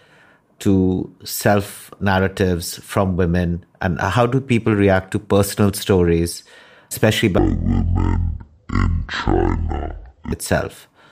to self narratives from women? And how do people react to personal stories, especially by women in China itself?